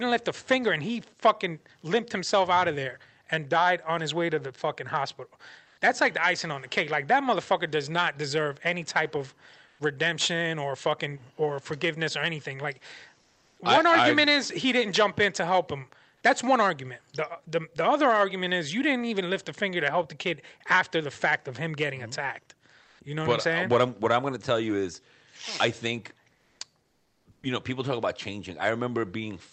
didn't lift a finger, and he fucking limped himself out of there and died on his way to the fucking hospital. That's like the icing on the cake. Like that motherfucker does not deserve any type of redemption or fucking or forgiveness or anything. Like one I, argument I, is he didn't jump in to help him. That's one argument. The, the the other argument is you didn't even lift a finger to help the kid after the fact of him getting mm-hmm. attacked. You know what but, I'm saying? What I'm what I'm going to tell you is I think, you know, people talk about changing. I remember being